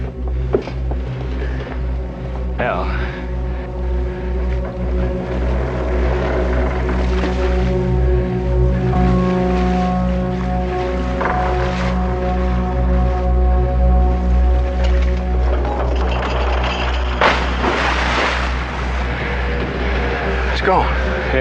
Hell. Let's go.